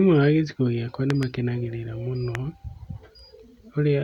a gĩcigo gĩakwa nĩ makenagĩrĩra mũno, ũrĩa